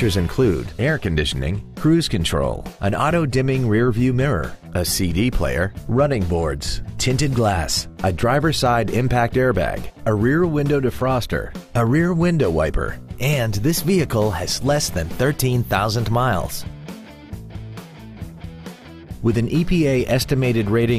include air conditioning, cruise control, an auto-dimming rearview mirror, a CD player, running boards, tinted glass, a driver side impact airbag, a rear window defroster, a rear window wiper, and this vehicle has less than 13,000 miles. With an EPA estimated rating